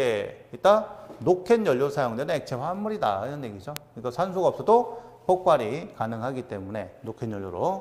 어디에 있다? 녹캔 연료 사용되는 액체 화물이다 이런 얘기죠. 그러니까 산소가 없어도 폭발이 가능하기 때문에 녹캔 연료로